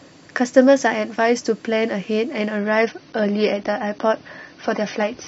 customers are advised to plan ahead and arrive early at the airport for their flights